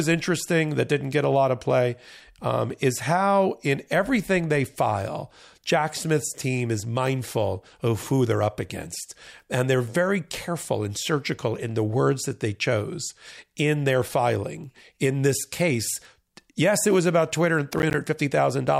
interesting that didn't get a lot of play um, is how in everything they file, Jack Smith's team is mindful of who they're up against. And they're very careful and surgical in the words that they chose in their filing. In this case, Yes, it was about Twitter and $350,000,